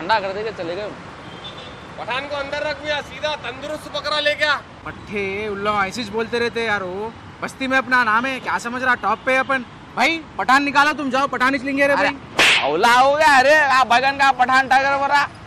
ठंडा कर देंगे चले गए पठान को अंदर रख दिया सीधा तंदुरुस्त पकड़ा ले गया पट्टे उल्लो ऐसे बोलते रहते यार वो बस्ती में अपना नाम है क्या समझ रहा टॉप पे अपन भाई पठान निकालो तुम जाओ पठान निकलेंगे अरे भाई औला हो गया अरे भगन का पठान टाइगर बन रहा